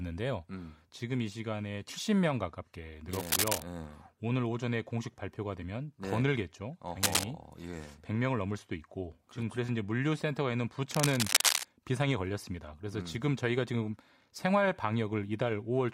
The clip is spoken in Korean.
음. 지금 이 시간에 70명 가깝게 늘었고요. 예, 예. 오늘 오전에 공식 발표가 되면 네. 더 늘겠죠. 당연히 어허, 예. 100명을 넘을 수도 있고 지금 그렇죠. 그래서 이제 물류센터가 있는 부천은 비상이 걸렸습니다. 그래서 음. 지금 저희가 지금 생활 방역을 이달 5월